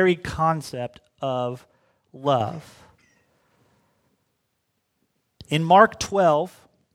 concept of love. In Mark 12,